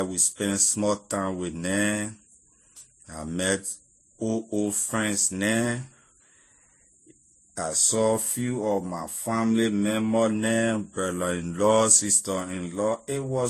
we spend small time with neh I met old old friends neh I saw few of my family member neh brother in law sister in law it was